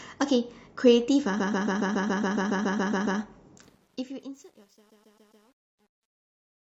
okay creative ah if you insert yourself in any work of